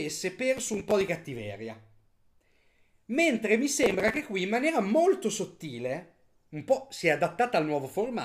avesse perso un po' di cattiveria. Mentre mi sembra che qui in maniera molto sottile, un po' si è adattata al nuovo